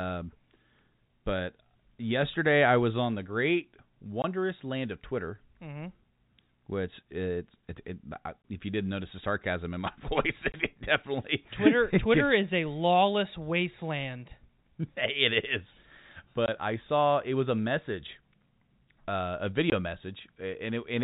Um, but yesterday, I was on the great wondrous land of Twitter, mm-hmm which it's it, it, if you didn't notice the sarcasm in my voice, it definitely Twitter Twitter is a lawless wasteland. it is, but I saw it was a message, uh, a video message, and it and